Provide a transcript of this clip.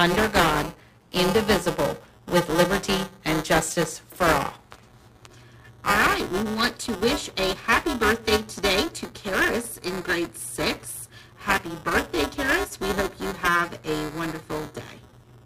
under God, indivisible, with liberty and justice for all. All right, we want to wish a happy birthday today to Karis in grade six. Happy birthday, Karis. We hope you have a wonderful day.